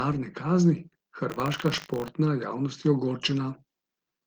Denarne kazni, Hrvaška športna javnost je ogorčena.